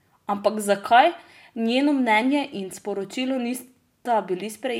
Ampak zakaj njeno mnenje in sporočilo nista bili